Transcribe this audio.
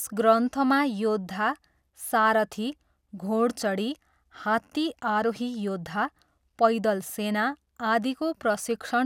ग्रन्थमा योद्धा, सारथी, घोडचढी, हात्ती आरोही योद्धा, पैदल सेना, आदिको प्रशिक्षणका